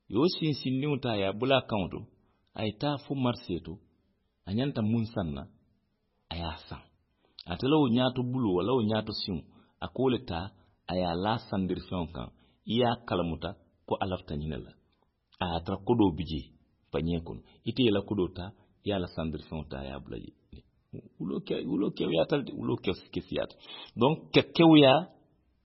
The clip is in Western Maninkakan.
I ye wo sinsindiŋo taa i ye a bula a kaŋo to, a ye taa fo marisee to. a ňanta muŋ saŋ na, a ye a saŋ. Ate la wo ňaato buloo, a la wo ňaato siŋo. a ka wo le taa a ye a laa sandiri feŋo kaŋ, i ye a kalamuta ko a lafita ňiŋ ne la, a ye a tara kodoo bi jee, paňee kono. Ite ye i la kodoo taa, i ye a la sandiri feŋo taa i ye a bula jee. Wuloo, wuloo kewuyaata le de, wuloo, kesi, keseyaata de. Donku ka kewuyaa,